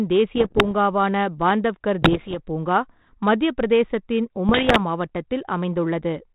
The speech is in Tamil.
தேசியப் பூங்காவான பாந்தவ்கர் தேசியப் பூங்கா மத்தியப் பிரதேசத்தின் உமரியா மாவட்டத்தில் அமைந்துள்ளது.